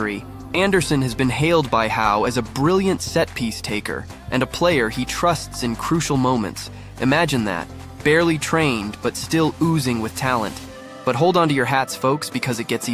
Anderson has been hailed by Howe as a brilliant set piece taker and a player he trusts in crucial moments. Imagine that barely trained but still oozing with talent. But hold on to your hats, folks, because it gets